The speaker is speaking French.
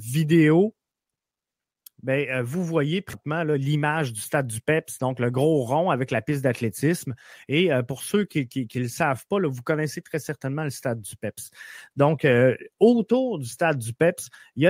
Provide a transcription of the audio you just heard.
vidéo, ben euh, vous voyez présentement l'image du stade du PEPS, donc le gros rond avec la piste d'athlétisme. Et euh, pour ceux qui ne le savent pas, vous connaissez très certainement le stade du PEPS. Donc, euh, autour du stade du PEPS, il y a